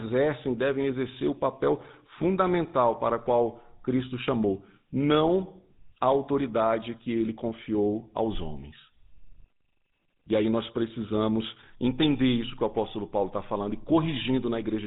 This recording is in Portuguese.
exercem, devem exercer o papel fundamental para o qual Cristo chamou, não a autoridade que ele confiou aos homens. E aí nós precisamos entender isso que o apóstolo Paulo está falando e corrigindo na igreja